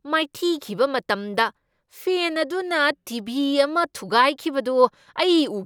ꯃꯥꯏꯊꯤꯈꯤꯕ ꯃꯇꯝꯗ ꯐꯦꯟ ꯑꯗꯨꯅ T. V. ꯑꯃ ꯊꯨꯒꯥꯏꯈꯤꯕꯗꯨ ꯑꯩ